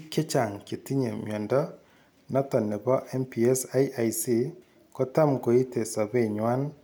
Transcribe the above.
chechang chetinye mnyondo noton nebo MPS IIC kotam koite sobenywan